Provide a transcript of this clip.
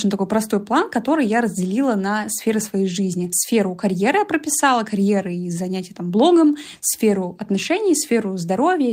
такой простой план, который я разделила на сферы своей жизни. Сферу карьеры я прописала, карьеры и занятия там блогом, сферу отношений, сферу здоровья